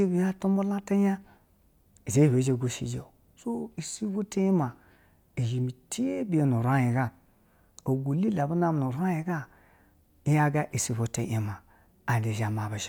zhe tubi la tiya zhe iyi ba ga zha be ngushije isebwe tiima izhime tibiye nu rain ohiwigo ɛlɛlɛ abu name nu rain ga, ga isebwe tiima izha ma bi